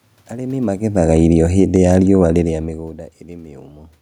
Arĩmi magethaga irio hĩndĩ ya riũa rĩrĩa mĩgũnda ĩrĩ mĩũmũ.